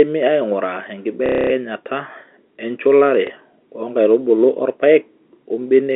etemi ainguraa enkibelekenyata enchulare oo nkaitubulu oorpaek o benek